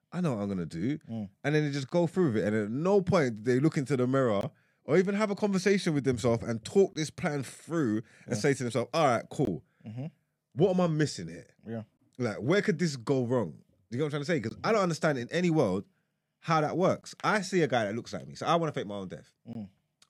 I know what I'm gonna do, mm. and then they just go through with it, and at no point do they look into the mirror or even have a conversation with themselves and talk this plan through and say to themselves, "All right, cool. Mm-hmm. What am I missing here? Yeah, like where could this go wrong? You know what I'm trying to say? Because I don't understand in any world how that works. I see a guy that looks like me, so I want to fake my own death. Mm.